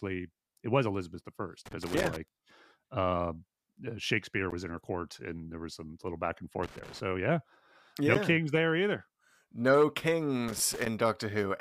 actually it was Elizabeth the First because it was yeah. like Uh, uh, Shakespeare was in her court, and there was some little back and forth there. So yeah, yeah. no kings there either. No kings in Doctor Who,